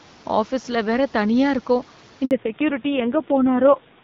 ஆஃபீஸ்ல வேற தனியா இருக்கோம்.இந்த செக்யூரிட்டி எங்க போனாரோ?